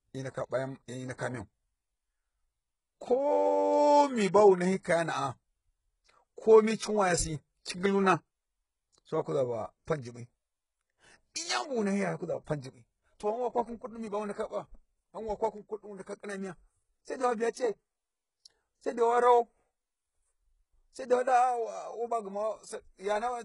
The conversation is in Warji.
hyi ndaka p'a yan hyi ndaka myau, ko me ba wu nahyi kayana’a ko mi cinwayasi cigilluna sai wa kuʒa Va pan juɓɓi ɗin yani bu wu nahyiya sai wa kuʒa va pan juɓɓi, to ghan wa kwa khin wa kwa khin kurɗin mi ba wu ndaka ƙhinawa sai dai wa vya c'iyai Sai dai wa rawau sai dai